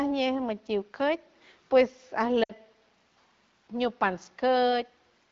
najñe tiucoit arlok ñiu pans coit